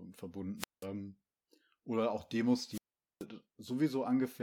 verbunden. Ähm, oder auch Demos, halt sowieso angefertigt